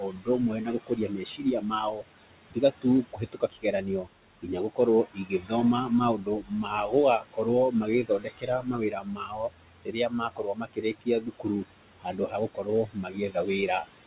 o ũndũ ũmwe na gũkũria meciria mao tiga tu kũhĩtũka kĩgeranio, nginya gũkorwo magĩthoma maũndũ magũgakorwo magĩĩthondekera mawĩra mao rĩrĩa makorwo makĩrĩkia thukuru handũ ha gũkorwo magĩetha wĩra rĩrĩa